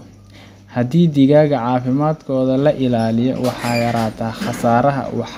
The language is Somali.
Haddii digaagga caafimaadkooda la ilaaliyo, waxaa yaraada khasaaraha, waxaa